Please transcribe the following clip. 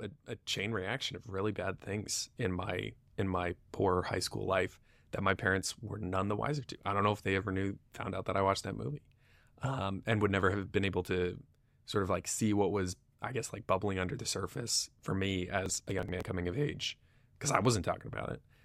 a, a, chain reaction of really bad things in my in my poor high school life that my parents were none the wiser to. I don't know if they ever knew found out that I watched that movie um, and would never have been able to sort of like see what was I guess like bubbling under the surface for me as a young man coming of age because I wasn't talking about it.